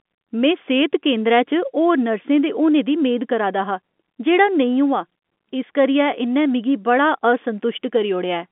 "में सेह्त केंदरै च होर नर्सें दे होने दी मेद करा दा हा जेह्ड़ा नेईं होआ, इस करियै इ'न्नै मिगी बड़ा असंतुश्ट करी ओड़ेआ ऐ।"